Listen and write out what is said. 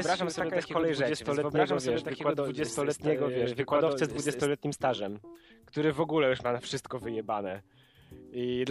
jest, taka jest kolej rzeczy, więc wyobrażam sobie takiego dwudziestoletniego, wiesz, wykłado, sta, y, wykładowcę z dwudziestoletnim stażem, który w ogóle już ma na wszystko wyjebane. I